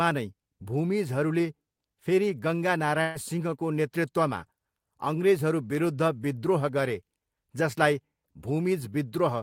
नै भूमिजहरूले फेरि गङ्गा नारायण सिंहको नेतृत्वमा अङ्ग्रेजहरू विरुद्ध विद्रोह गरे, जसलाई भूमिज विद्रोह